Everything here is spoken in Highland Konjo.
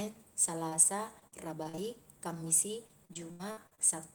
salasa, rabai, kammisi, juma', sattu,